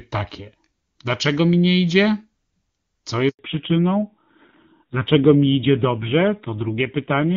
takie: dlaczego mi nie idzie? Co jest przyczyną? Dlaczego mi idzie dobrze? To drugie pytanie.